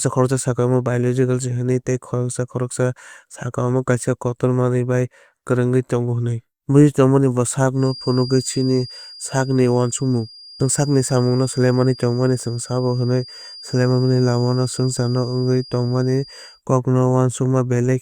khoroksa sakha omo biological se hwnwi tei khoroksa khoroksa sakha omo kaisa kotor manwi bai kwrwngwi tongo hwnwi. Bujthummungbo saknw no phunukgo chini sakni uansukmung. Chwng sakni tongmungno saimanwi tongmani chwng sabo hwnwi swnamnai lamao swngcharno wngwi tongmani kokno uansukma belai